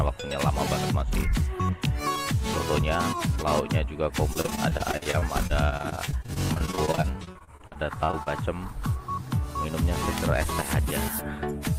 waktunya lama banget masih sotonya lauknya juga komplit ada ayam ada mendoan ada tahu bacem minumnya seger es teh aja